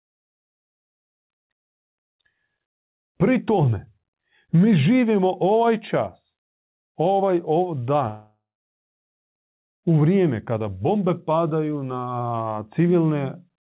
Pri tome, mi živimo ovaj čas, ovaj ov dan, u vrijeme kada bombe padaju na civilne